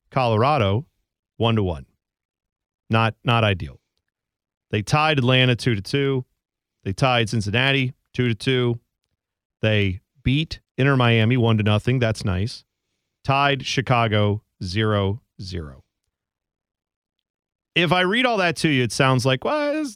Colorado 1 to 1. Not not ideal. They tied Atlanta 2 to 2. They tied Cincinnati 2 to 2. They beat Inter Miami 1 to nothing. That's nice tied Chicago 0 0. If I read all that to you, it sounds like, well,